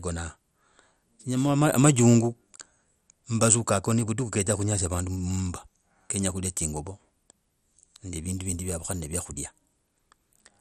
negona, amajungu mumbasu kagoni. Vudika ketsa kunyasya vandu muumba, kenya khulia tsinguvo nende vindu vindi vyaukhane vyakhula